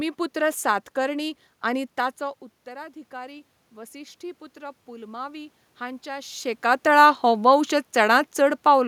गौतमीपुत्र सातकर्णी आनी ताचो उत्तराधिकारी वसिष्ठीपुत्र पुलमावी हांच्या शेकातळा हो वंश चडांत चड पावलो.